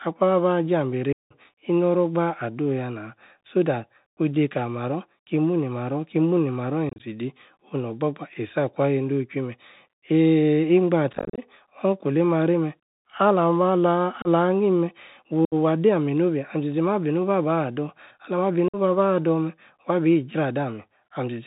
akwuan-abaja meī-reīrim. inor-ror gba-ah-nah. so-that kiyi-deī. onu-nor gbogba-endochwui-meh. eeyi-egbah-talie; uncle-meh. alam-malanhím-meh wuu-waah dah mî ii-tchi-tchi. ma-bi-nobei aba-dor alamia-abah dor-meh. wabi-jradami.